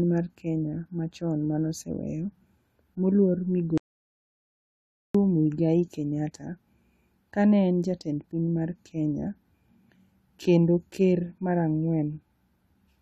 mar Kenya machon mane oseweyo, moluor Migosi Muigai Kenyatta. Ka ne en jatend piny mar Kenya, kendo ker mar ang'wen